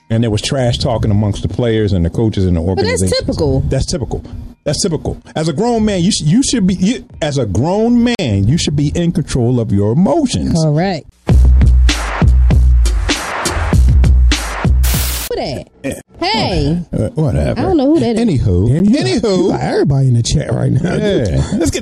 and there was trash talking amongst the players and the coaches and the organization. But that's typical. That's typical. That's typical. As a grown man, you sh- you should be you, as a grown man, you should be in control of your emotions. Correct. What that? Uh, whatever. I don't know who that is. Anywho. Damn, you Anywho. you got everybody in the chat right now. Yeah. Let's get